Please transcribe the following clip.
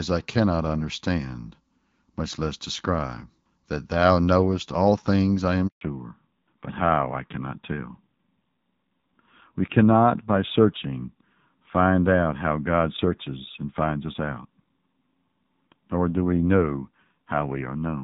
as I cannot understand, much less describe that thou knowest all things, I am sure, but how I cannot tell. We cannot, by searching, find out how God searches and finds us out, nor do we know how we are known.